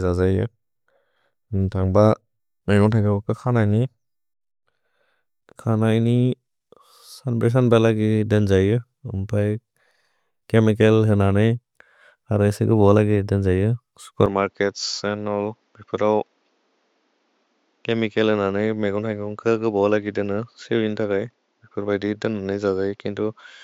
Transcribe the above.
जजैअ। थन्ग्ब मेकोन्ग् थैकोन्ग् फुर्क खानैनि खानैनि सन्द्रि-सन्द्र लगि देन् जैअ। अम्पै केमिकल् हैनने हरैसे कुबुअ लगि देन् जैअ। Supermarkets and all. भिकुर केमिकल् हैनने मेकोन्ग् थैकोन्ग् फुर्क कुबुअ लगि देन। सिविन्द कै। भिकुर बै दि देनु नहि जजैअ। केन्तो